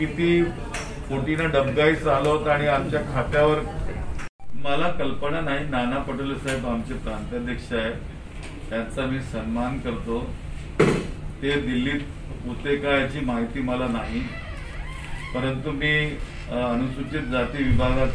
किती कोटीनं डबगाई चालवत आणि आमच्या खात्यावर मला कल्पना नाही नाना पटोले साहेब आमचे प्रांताध्यक्ष आहेत त्यांचा मी सन्मान करतो ते दिल्लीत होते का याची माहिती मला नाही परंतु मी अनुसूचित जाती विभागाचा